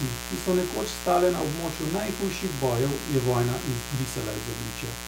ki so nekoč stale na območju najhujših bojev, je vojna izbrisala iz obličja.